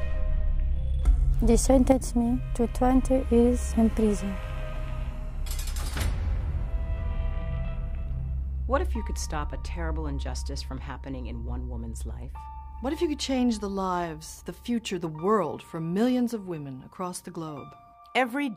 They sentenced me to 20 years in prison. What if you could stop a terrible injustice from happening in one woman's life? What if you could change the lives, the future, the world for millions of women across the globe? Every